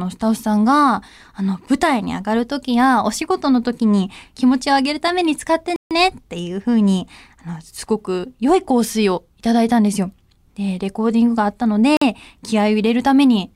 のスタッフさんが、あの、舞台に上がる時やお仕事の時に気持ちを上げるために使ってねっていう風に、あの、すごく良い香水をいただいたんですよ。で、レコーディングがあったので、気合を入れるために、